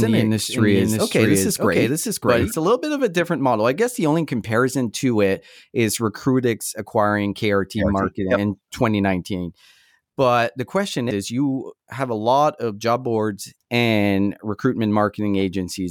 cynics in the industry is okay, this is great, but it's a little bit of a different model. I guess the only comparison to it is Recruitics acquiring KRT, KRT Marketing yep. in 2019. But the question is you have a lot of job boards and recruitment marketing agencies